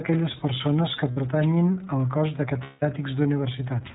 aquelles persones que pertanyin al cos de Catedràtics d'Universitat.